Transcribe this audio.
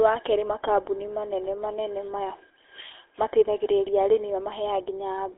wa kerĩ, makambuni manene manene maya mateithagĩrĩria arĩmi, mamaheaga nginya